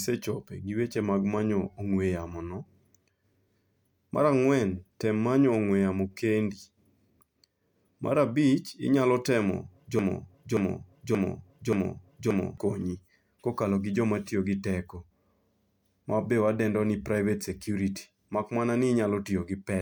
gisechope gi weche mag manyo ong'we yamo no. Marang'wen, tem manyo ong'we yamo kendi. Marabich, inyalo temo konyi. Kokalo gi joma tiyo gi teko, ma be wadendo ni private security, mak mana ni inyalo tiyo gi